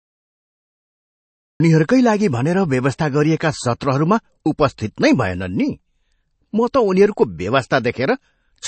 उनीहरूकै लागि भनेर व्यवस्था गरिएका सत्रहरूमा उपस्थित नै भएनन् नी। म त उनीहरूको बेवास्ता देखेर